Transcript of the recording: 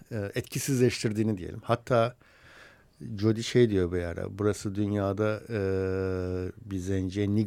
e, etkisizleştirdiğini diyelim. Hatta Jody şey diyor bir ara burası dünyada e, bir zenciye